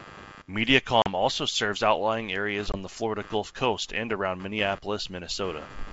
Mediacom also serves outlying areas on the Florida Gulf Coast and around Minneapolis, Minnesota.